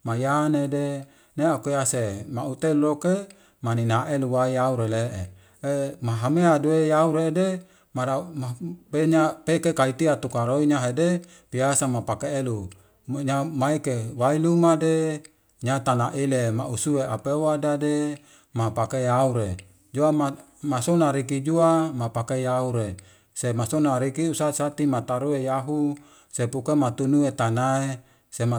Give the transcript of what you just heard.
mayanede, neakease maute noke maanina enu waiyure le'e mahamea duwe yurede peke kaitia tuka roinya haide piasa mopake elu, monyam maike wailumde nyatana ele mausu apewa dase mapake yure juama masona riki jua mapake yaure semasona riki usasati matarue yahu sepuke matunue yanae sematunue tanae,